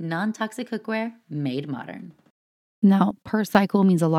non-toxic cookware made modern. Now, per cycle means a lot